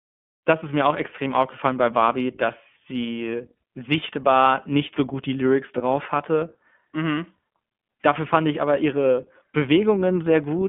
das ist mir auch extrem aufgefallen bei Barbie, dass sie sichtbar nicht so gut die Lyrics drauf hatte. Mhm. Dafür fand ich aber ihre Bewegungen sehr gut.